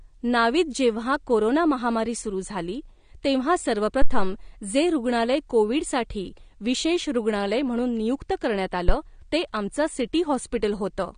नावीद जेंव्हा कोरोना महामारी सुरू झाली तेव्हा सर्वप्रथम जे रूग्णालय कोविड़साठी विशेष रूग्णालय म्हणून नियुक्त करण्यात आलं, ते आमचं सिटी हॉस्पिटल होतं.